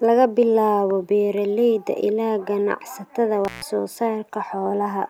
laga bilaabo beeralayda ilaa ganacsatada soo saarka xoolaha.